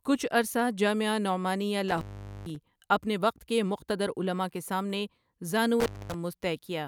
کچھ عرصہ جامعہ نعمانیہ اپنے وقت کے مقتدر علما کے سامنے زانو تلمذ طے کیا ۔